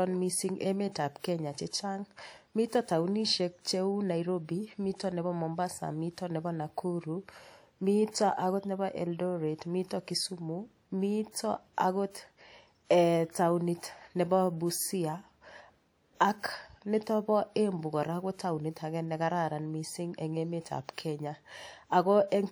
mising' emetab Kenya chechang' mito taonishek cheu Nairobi mito nebo Mombasa mito nebo Nakuru mito akot nebo Eldoret mito Kisumu mito akot taonit nebo Busia ak nito bo Embu kora ko taonit age nekararan mising'eng' emetab Kenya ako eng'